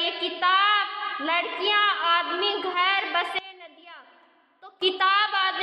किताब लड़कियां आदमी घर बसे नदियां तो किताब आदमी